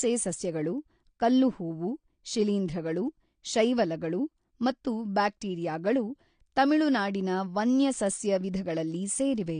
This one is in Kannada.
ಹಾವಸೆಸಸ್ಯಗಳು, ಕಲ್ಲುಹೂವು, ಶಿಲೀಂಧ್ರಗಳು, ಶೈವಲಗಳು ಮತ್ತು ಬ್ಯಾಕ್ಟೀರಿಯಾಗಳು ತಮಿಳುನಾಡಿನ ವನ್ಯ ಸಸ್ಯ ವಿಧಗಳಲ್ಲಿ ಸೇರಿವೆ.